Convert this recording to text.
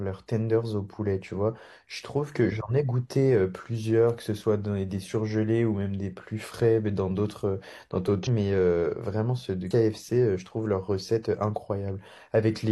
leurs tenders au poulet, tu vois. Je trouve que j'en ai goûté euh, plusieurs, que ce soit dans les- des surgelés ou même des plus frais mais dans d'autres euh, dans d'autres mais euh, vraiment ceux de KFC, euh, je trouve leur recette euh, incroyable. Avec les